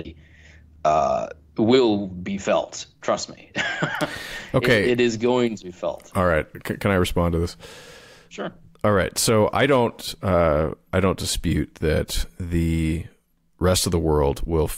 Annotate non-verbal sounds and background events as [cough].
uh, will be felt. Trust me. [laughs] okay. It, it is going to be felt. All right. C- can I respond to this? Sure. All right. So I don't uh, I don't dispute that the rest of the world will